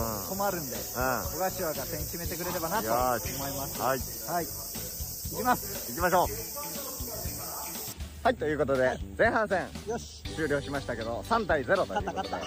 困るんで、うん、小柏が点決めてくれればなと思いますはい、はい、いきますいきましょうはいということで、はい、前半戦終了しましたけど3対0ということ